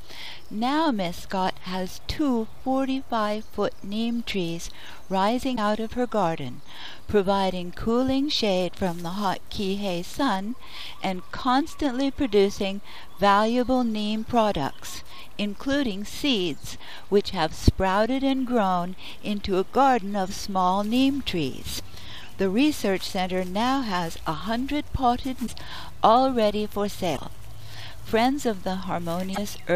Now Miss Scott has two 45-foot neem trees rising out of her garden, providing cooling shade from the hot Kihei sun and constantly producing valuable neem products including seeds, which have sprouted and grown into a garden of small neem trees. The research center now has a hundred potted all ready for sale. Friends of the Harmonious